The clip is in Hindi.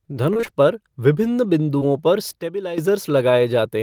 धनुष पर विभिन्न बिंदुओं पर स्टेबिलाइज़र्स लगाए जाते